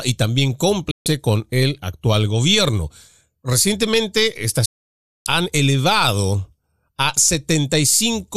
y también cómplice con el actual gobierno. Recientemente, esta han elevado a 75